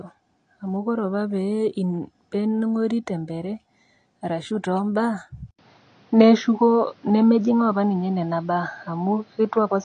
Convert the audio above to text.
amu ore opa pee eng'ori te empere arashu too imbaa, neshuku nemejingaa opa ninye nena baa, amu ketiu opa